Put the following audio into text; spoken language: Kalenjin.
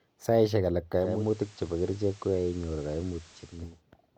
Saishek alak kaimutik chebo kerchek koae inyor kaimutiet ni